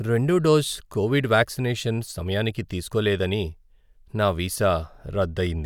రెండో dose covid vaccination సమయానికి తీసుకోలేదని నా వీసా రద్దు అయ్యింది.